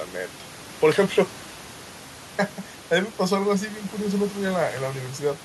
neta. Por ejemplo, a mí me pasó algo así bien curioso el otro día en la, en la universidad.